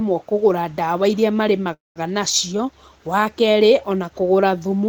kũgũra ndawa iria marĩamaga nacio, wakerĩ ona kũgũra thumu,